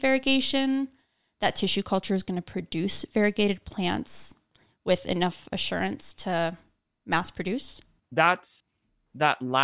variegation, that tissue culture is going to produce variegated plants with enough assurance to mass produce? That's that